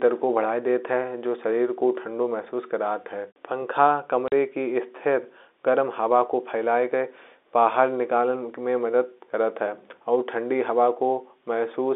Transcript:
के दौरान शरीर को ठंडा महसूस होता है। साथ ही पंखा कमरे की स्थिर और गर्म हवा को बाहर निकालने में मदद करता है। और ठंडी हवा के प्रभाव को महसूस